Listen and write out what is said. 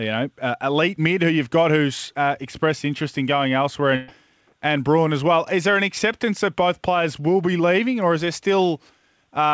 you know, uh, elite mid who you've got who's uh, expressed interest in going elsewhere, and and Bruhn as well. Is there an acceptance that both players will be leaving, or is there still uh,